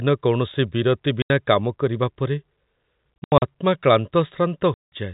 ଦିନ କୌଣସି ବିରତି ବିନା କାମ କରିବା ପରେ ମୋ ଆତ୍ମା କ୍ଳାନ୍ତଶ୍ରାନ୍ତ ହୋଇଯାଏ |